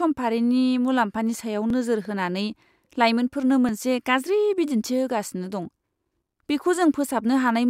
समफारिनि मुलाम्फानि सायाव नोजोर होनानै लायमोनफोरनो मोनसे गाज्रि बिदिन्थि होगासिनो दं। बेखौ जों फोसाबनो